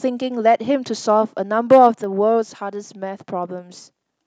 thinking led him to solve a number of the world's hardest maths problems